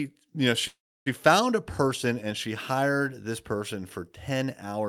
you know, she found a person and she hired this person for 10 hours a week. And what